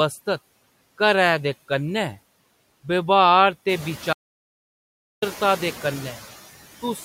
ब्यवस्थत घैर दे कन्नै, ब्यहार ते बिचारें पवित्तरता दे कन्नै, तुस